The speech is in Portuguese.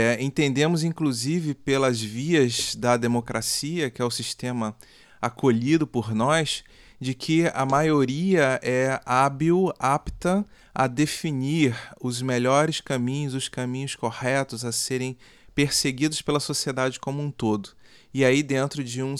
entendemos, inclusive, pelas vias da democracia, que é o sistema acolhido por nós, de que a maioria é hábil, apta a definir os melhores caminhos, os caminhos corretos a serem perseguidos pela sociedade como um todo. E aí, dentro de um